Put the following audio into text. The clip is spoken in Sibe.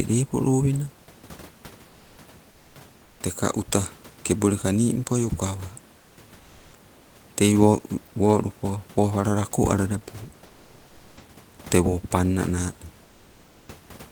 lepo lowena. Teka uta keboleka nimpoi ukawa, tei wo- wolupo popala lako alalabilu. Tewo panna nanai